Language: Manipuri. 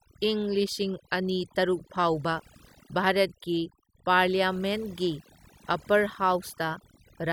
ꯢꯪ ꯂꯤꯁꯤꯡ ꯑꯅꯤ ꯇꯔꯨꯛ ꯐꯥꯎꯕ ꯚꯥꯔꯠꯀꯤ ꯄꯥꯔꯂꯤꯌꯥꯃꯦꯟꯠꯒꯤ ꯑꯞꯄꯔ ꯍꯥꯎꯁꯇ